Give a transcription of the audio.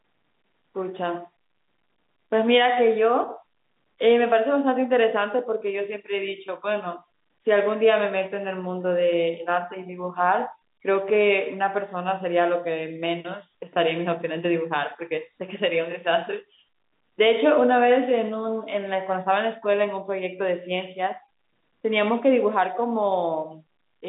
Pucha. Pues mira que yo Eh, me parece bastante interesante porque yo siempre he dicho, bueno, si algún día me meto en el mundo del arte y dibujar, creo que una persona sería lo que menos estaría en mis opciones de dibujar, porque sé que sería un desastre. De hecho, una vez en un, en la, cuando estaba en la escuela en un proyecto de ciencias, teníamos que dibujar como